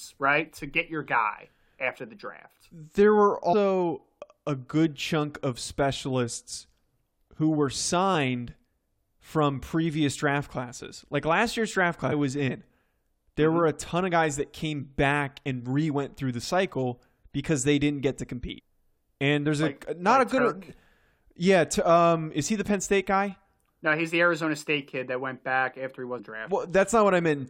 right, to get your guy after the draft. There were also a good chunk of specialists who were signed from previous draft classes. Like last year's draft class, was in, there were a mm-hmm. ton of guys that came back and re went through the cycle because they didn't get to compete. And there's like, a not like a good, Turk. yeah. um, is he the Penn State guy? No, he's the Arizona State kid that went back after he wasn't drafted. Well, that's not what I meant